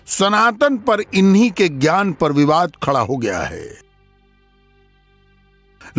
सनातन पर इन्हीं के ज्ञान पर विवाद खड़ा हो गया है